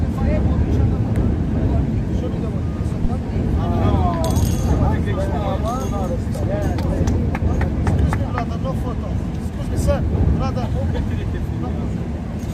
Brother, no problem. They